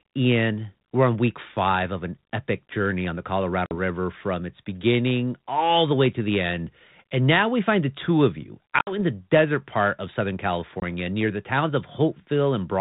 Ian, we're on week five of an epic journey on the Colorado River from its beginning all the way to the end. And now we find the two of you out in the desert part of Southern California near the towns of Holtville and